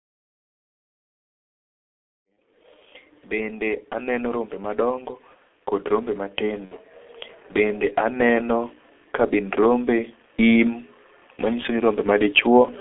tigo e loso gik mopogore opogore. Bende aneno rombe madongo kod rombe matindo. Bende aneno kabind rombe, im, manyiso ni rombe madichuo